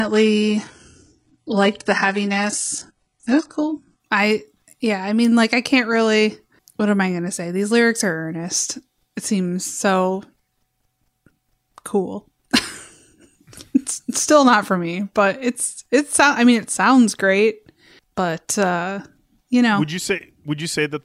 definitely liked the heaviness. It was cool. I yeah, I mean, like I can't really. What am I gonna say? These lyrics are earnest. It seems so cool. it's, it's still not for me, but it's it's. I mean, it sounds great, but uh, you know. Would you say would you say that